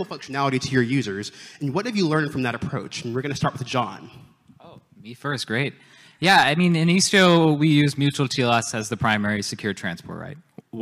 functionality to your users, and what have you learned from that approach? And we're going to start with John. Oh, me first, great. Yeah, I mean, in Istio, we use mutual TLS as the primary secure transport, right?